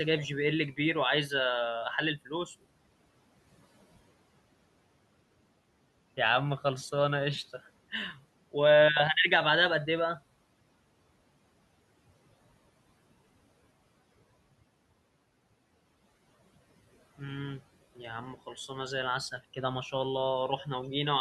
جايب جي بي إل كبير وعايز آه، أحلل فلوس يا عم خلصانة قشطة وهنرجع بعدها بقد ايه بقى؟ امم يا عم خلصانة زي العسل كده ما شاء الله رحنا وجينا